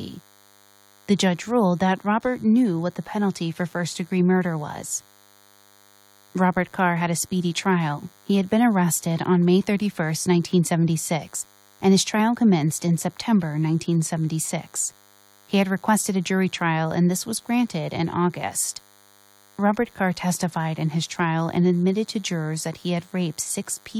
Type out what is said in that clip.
The judge ruled that Robert knew what the penalty for first degree murder was. Robert Carr had a speedy trial. He had been arrested on May 31, 1976, and his trial commenced in September 1976. He had requested a jury trial, and this was granted in August. Robert Carr testified in his trial and admitted to jurors that he had raped six